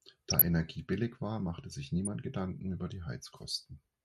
Da Energie billig war, machte sich niemand Gedanken über die Heizkosten.